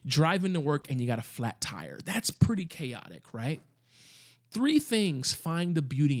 driving to work and you got a flat tire. That's pretty chaotic, right? Three things find the beauty